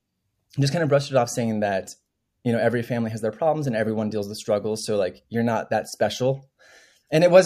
just kind of brushed it off saying that, you know, every family has their problems and everyone deals with struggles. So like you're not that special and it